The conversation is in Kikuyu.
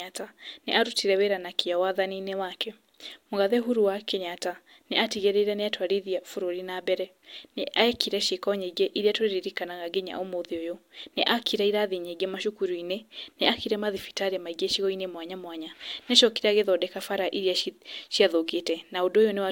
Kenyatta nĩaarutire wĩra na kĩo wathaninĩ wake, mũgathe Ũhuru wa Kenyatta nĩatigĩrĩire nĩatwarithia bũrũri na mbere, nĩekire ciĩko nyingĩ iria tũririkanaga nginya ũmũthĩ ũyũ, nĩakire irathi nyingĩ macukuruinĩ, nĩakire mathibitarĩ maingĩ gĩcigoinĩ mwanya mwanya, nĩacokire agĩthondeka bara iria ciothe ciathũkĩte na ũndũ ũyũ